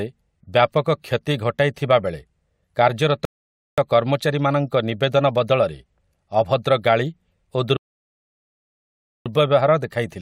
ବ୍ୟାପକ କ୍ଷତି ଘଟାଇଥିବାବେଳେ, କାର୍ଯ୍ୟରତ କର୍ମଚାରୀ ମାନଙ୍କ ନିବେଦନ ବଦଳରେ ଅଭଦ୍ର ଗାଳି ଓ ଦୁର୍ବ୍ୟବହାର ଦେଖାଇଥିଲେ